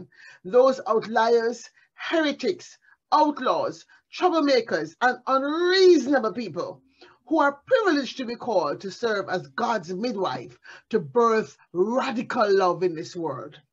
those outliers, heretics, outlaws, troublemakers, and unreasonable people who are privileged to be called to serve as God's midwife to birth radical love in this world.